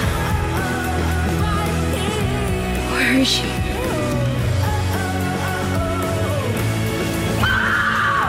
Where is she?